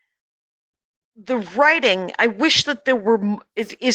the writing. I wish that there were. Is, is